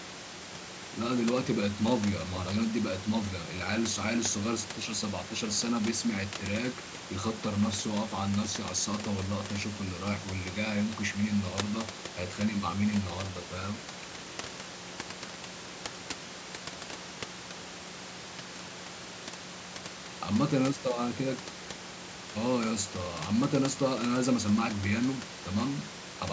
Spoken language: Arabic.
لا دلوقتي بقت مافيا المهرجانات دي بقت مافيا العيال الصغير الصغير 16 17 سنة بيسمع التراك يخطر نفسه ويقف على الناس على السقطة واللقطة يشوف اللي رايح واللي جاي هينكش مين النهاردة هيتخانق مع مين النهاردة فاهم عامة يا اسطى انا كده اه يا اسطى عامة يا اسطى انا لازم اسمعك بيانو تمام